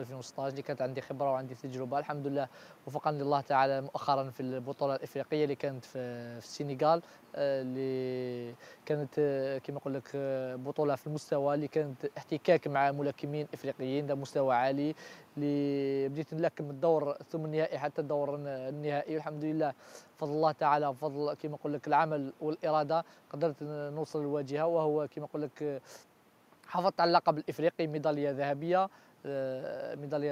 و2016 اللي كانت عندي خبره وعندي تجربه الحمد لله وفقني الله تعالى مؤخرا في البطوله الافريقيه اللي كانت في, في السنغال آه، اللي كانت كما نقول لك بطوله في المستوى اللي كانت احتكاك مع ملاكمين افريقيين ذا مستوى عالي اللي بديت نلاكم الدور ثم النهائي حتى الدور النهائي الحمد لله بفضل الله تعالى فضل كما نقول لك العمل والاراده قدرت نوصل للواجهه وهو كما نقول لك حافظت على اللقب الافريقي ميداليه ذهبيه آه، ميداليه